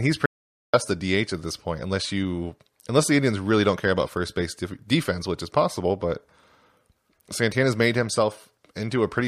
he's pretty just a DH at this point, unless you unless the Indians really don't care about first base def- defense, which is possible. But Santana's made himself into a pretty